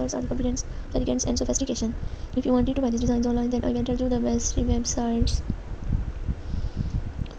skirts are the confidence elegance and sophistication if you wanted to buy these designs online then i will tell you the best websites